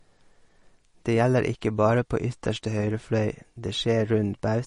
Det gjelder ikke bare på ytterste høyre fløy, det skjer rund